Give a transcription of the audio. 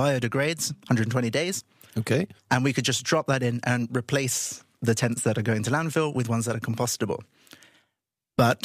biodegrades 120 days. Okay. And we could just drop that in and replace the tents that are going to landfill with ones that are compostable. But